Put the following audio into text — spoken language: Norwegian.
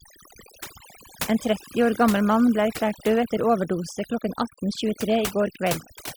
En 30 år gammel mann ble erklært død etter overdose klokken 18.23 i går kveld.